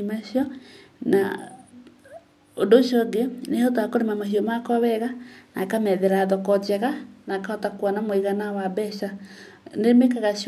macio. Na ũndũ ũcio ũngĩ, nĩ hotaga kũrĩma mahiũ makwa wega, na ngamethera thoko njega na ngahota kũona mũigana wa mbeca. Nĩ make aga